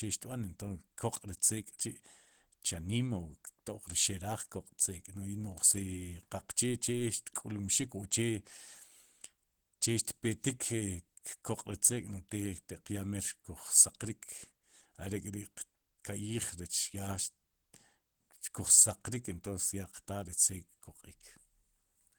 xtb'an ento koq'ri tzeek chi'chaniim mu to'q xeraaj koq'tzeek no no'j si qaqche che xtk'ulmixik uche'che xtpetik e k'oq'ri tzeek no te taq ya meer xkuj saqrik arek'ri'qka'yij rech ya xkuj saqrik entons ya qtaa ri tzeek kpq'iik.